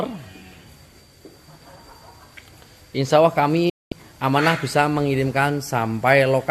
Insya Allah kami amanah bisa mengirimkan sampai